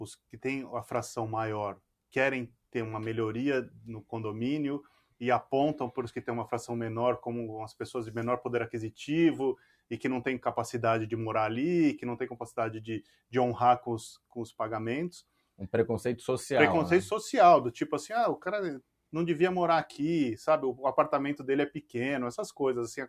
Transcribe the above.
os que têm a fração maior querem tem uma melhoria no condomínio e apontam para os que têm uma fração menor como as pessoas de menor poder aquisitivo e que não têm capacidade de morar ali, que não têm capacidade de, de honrar com os, com os pagamentos. Um preconceito social. Preconceito né? social, do tipo assim, ah, o cara não devia morar aqui, sabe? O apartamento dele é pequeno, essas coisas, assim,